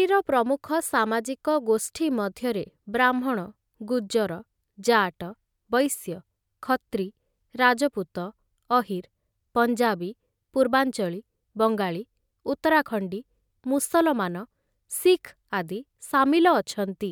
ପ୍ରମୁଖ ସାମାଜିକ ଗୋଷ୍ଠୀ ମଧ୍ୟରେ ବ୍ରାହ୍ମଣ, ଗୁଜ୍ଜର, ଜାଟ, ବୈଶ୍ୟ, ଖତ୍ରୀ, ରାଜପୁତ, ଅହିର୍, ପଞ୍ଜାବୀ, ପୂର୍ବାଂଚଳୀ, ବଙ୍ଗାଳୀ, ଉତ୍ତରାଖଣ୍ଡୀ, ମୁସଲମାନ, ଶିଖ ଆଦି ସାମିଲ ଅଛନ୍ତି ।